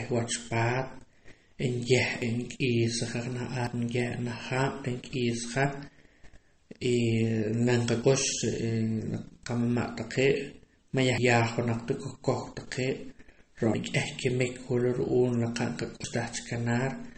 wach paat nyeh'a nk'iisja janaj aaq nyeh'a naj haab' reh nk'iisja y la nqak'ux qamama' taqee' mayaj kiyaajwa naq ta ko kow taqee' ro'na k'eh kimik wula ru'um la qa' nqak'ux tah cha kanaar